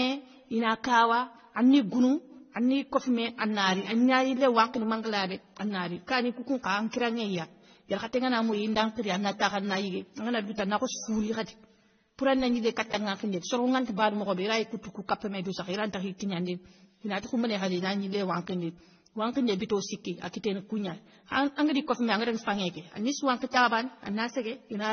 ina kawa, anni gounou, ani kofoumé ana ri ana yilé wankhini manga labé, ana ri. Kani koukounkha an kiraanŋéy ya, yarkhaté ngana moyi inda nkhiri ana takhou ana yigué angana dougoutana ana khossi fouri khadi, pourana gnilé katan wankhindé ké soro nganta bana mokhobé iray koutou kou kapoumé doussakha ira ntakhi kignandini, inati khoumbéné khadi ina gnilé wankhindini, wankhindé bito siki, a kiténé kougnay. Kha ang angadi kofoumé anga daga fanŋéké ani sou wankhi ta bané ana ségué, ina